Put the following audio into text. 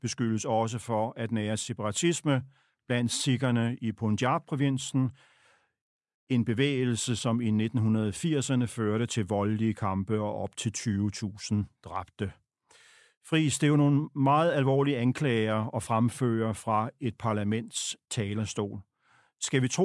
beskyldes også for at nære separatisme blandt sikkerne i Punjab-provinsen, en bevægelse, som i 1980'erne førte til voldelige kampe og op til 20.000 dræbte. Friis, det er jo nogle meget alvorlige anklager at fremføre fra et parlaments talerstol. Skal vi tro